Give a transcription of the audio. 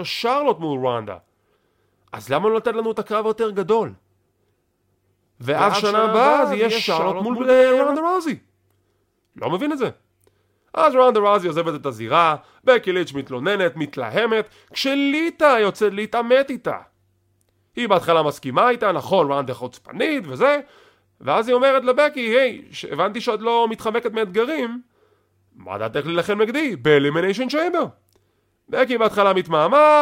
שרלוט מול רונדה. אז למה לא לתת לנו את הקרב היותר גדול? ואז שנה הבאה זה יהיה שרלוט מול אה, רונדה רוזי. לא מבין את זה. אז רונדה רוזי עוזבת את הזירה, בקי ליץ' מתלוננת, מתלהמת, כשליטה יוצאת להתעמת איתה. היא בהתחלה מסכימה איתה, נכון, רונדה חוצפנית וזה, ואז היא אומרת לבקי, היי, הבנתי שאת לא מתחמקת מאתגרים, מה דעתך להילחם נגדי? ב-Elimination Chamber. בקי בהתחלה מתמהמת,